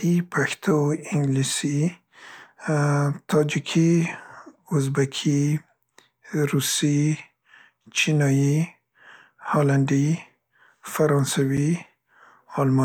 دري، پښتو، انګلیسي، ا، تاجکي، ازبکي، روسي، چینايي، هالنډي، فرانسوي،